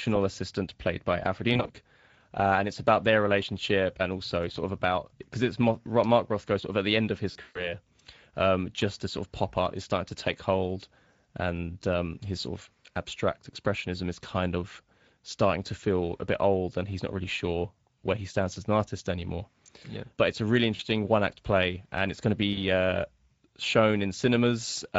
fictional assistant, played by Alfred Enoch. Uh, and it's about their relationship and also sort of about because it's Mark Rothko sort of at the end of his career, um, just as sort of pop art is starting to take hold, and um, his sort of abstract expressionism is kind of starting to feel a bit old, and he's not really sure where he stands as an artist anymore. Yeah. But it's a really interesting one act play, and it's going to be uh, shown in cinemas,